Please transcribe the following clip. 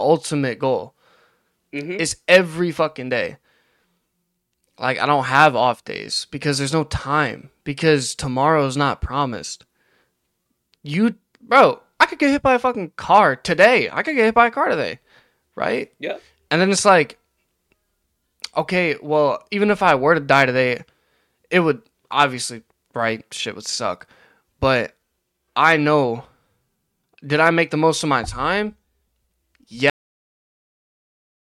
ultimate goal. Mm-hmm. every fucking day like I don't have off days because there's no time because tomorrow's not promised. You bro, I could get hit by a fucking car today. I could get hit by a car today. Right? Yeah. And then it's like okay, well, even if I were to die today, it would obviously right shit would suck. But I know did I make the most of my time? Yes.